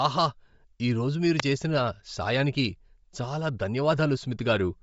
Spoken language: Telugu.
ఆహా, ఈరోజు మీరు చేసిన సాయానికి చాలా ధన్యవాదాలు స్మిత్ గారూ.